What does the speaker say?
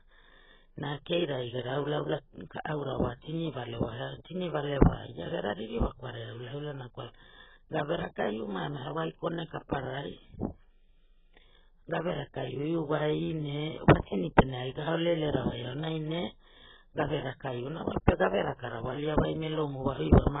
na keira gera ulaula aura wa tini vale wa tini val wa ia gera ririwa kwarea ulaulana kwalana gave raka ia vaevae wai kone kaparai gave raka iuiu wai ne wa tini pene ai ga ao ula rana aonai ne gave raka iunawa pe gave raka rawalia wai melomu oima